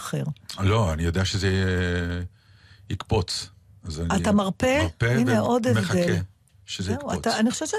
לא, אני יודע שזה אה, יקפוץ. אתה מרפה? מרפה הנה עוד הבדל. שזה יקפוץ. אתה, אני חושבת